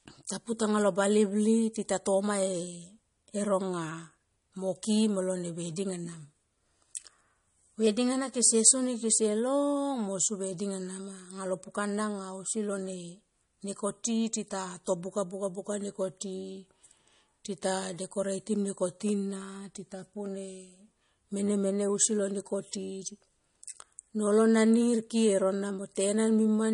ta pu talo bale blik teta to ma e nanga mo ki i molo veding ana ma. Veding ana kese soni kese long mo so veding ana ma anga lo pukana nga asui lon nekoti tita to buka nekoti tita dekoreitim neko ti na ta po ne mene mene ausi lo nekoti nolo na nir ki e rona ma mo tena mo miman